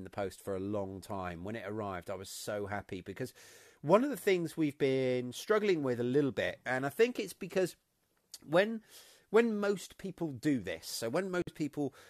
the post for a long time. When it arrived, I was so happy because one of the things we've been struggling with a little bit, and I think it's because when when most people do this, so when most people